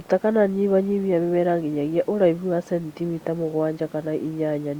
[Ruta kana nyihanyihia mĩmera nginyagia ũraihu wa centimita mũgwanja kana inyanya